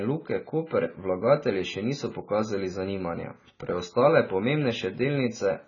in Luke Koper vlagatelji še niso pokazali zanimanja, preostale pomembnejše delnice